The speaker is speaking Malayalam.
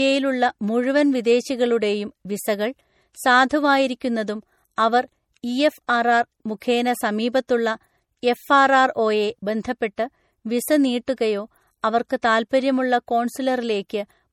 ഇന്ത്യയിലുള്ള മുഴുവൻ വിദേശികളുടെയും വിസകൾ, സാധുവായിരിക്കുന്നതും അവർ ഇഎഫ്ആർആർ മുഖേന സമീപത്തുള്ള എഫ്ആർആർഓയെ ബന്ധപ്പെട്ട് വിസ നീട്ടുകയോ, അവർക്ക് താല്പര്യമുള്ള കോൺസുലറിലേക്ക്